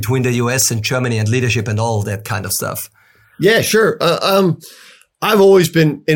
between the US and Germany and leadership and all that kind of stuff. Yeah, sure. Uh, um, I've always been